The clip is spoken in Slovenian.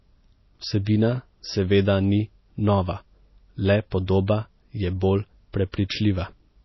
Vsebina seveda ni nova, le podoba je bolj prepričljiva.